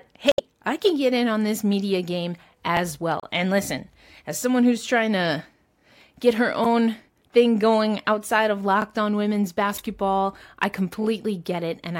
hey, I can get in on this media game as well. And listen, as someone who's trying to get her own thing going outside of locked on women's basketball, I completely get it. And